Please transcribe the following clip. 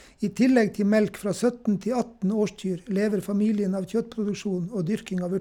I tillegg til melk fra 17-18 årskyr, lever familien av kjøttproduksjon og dyrking av